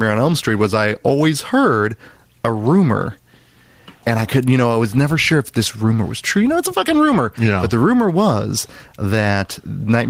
on Elm Street was I always heard a rumor and I could, you know, I was never sure if this rumor was true. You know, it's a fucking rumor. Yeah. But the rumor was that Nightmare